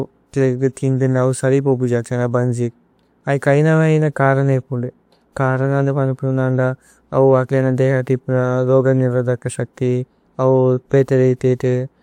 ക്ലിഗ് തിന്ദിനൌ। സരിപു ബുജ കേഅലന ബന്ജി അഏ കൈന വേയ്ന കാരന ഏ। ഫുന്ദു കാരന അധ ബനു ഫുന്ദു നാന്ദ ഔ അക്ലേഅന। ദേഹ തിപ്ന ലോഗ നിരോദക ശക്തി ഔ പേത രേയ്തേ തേ।